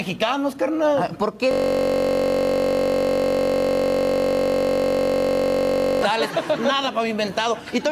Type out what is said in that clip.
mexicanos, carnal. Ah, ¿Por qué hospitales, nada para inventado. ¿Y todavía